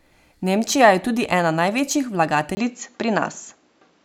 Nemčija je tudi ena največjih vlagateljic pri nas.